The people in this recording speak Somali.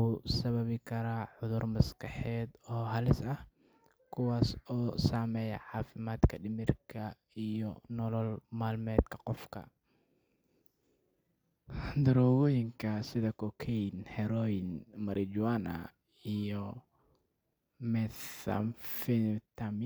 sababi karaa cudurro maskaxeed oo halis ah kuwaas oo saameeya caafimaadka dhimirka iyo nolol maalmeedka qofka. Daroogooyinka sida cocaine, heroin, marijuana, iyo methamphetamine